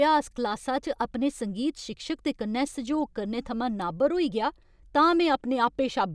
अभ्यास क्लासा च अपने संगीत शिक्षक दे कन्नै सैह्योग करने थमां नाबर होई गेआ तां में आपे शा